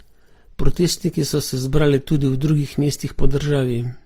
Protestniki so se zbrali tudi v drugih mestih po državi.